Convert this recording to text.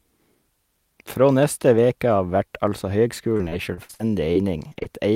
Frå neste veke av vert altså høgskulen ei sjølvstendig eining , eit